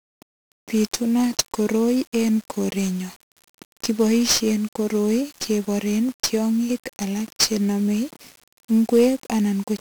Bitunat koroi enkorenyun. Kiboisien koroi keboren toingik alak che nomei ingwek ana ko